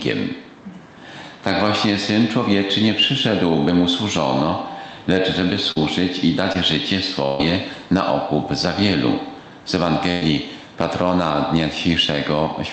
Tak właśnie Syn Człowieczy nie przyszedł, by mu służono, lecz żeby służyć i dać życie swoje na okup za wielu. Z Ewangelii patrona dnia dzisiejszego,